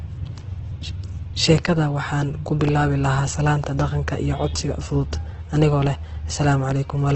Shekadan waxan kubilabi laha salaanta daqanka iyo salaanta Asalaamu Aleykum